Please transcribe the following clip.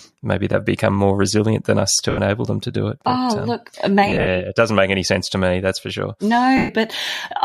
maybe they've become more resilient than us to enable them to do it. But, oh, um, look, maybe yeah, it doesn't make any sense to me, that's for sure. No, but